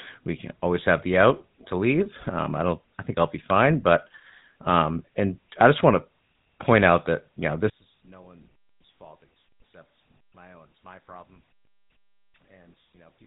we can always have the out to leave. Um, I don't. I think I'll be fine, but um, and I just want to point out that you know this is no one fault except my own. It's my problem. And, you know,